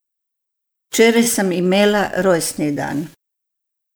Včeraj sem imela rojstni dan.